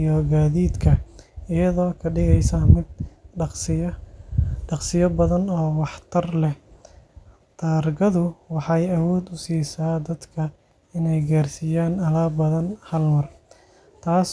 iyo gaadiidka, iyadoo ka dhigaysa mid dhaqsiyo badan oo waxtar leh. Taargadu waxay awood u siisaa dadka inay gaarsiiyaan alaab badan hal mar, taasoo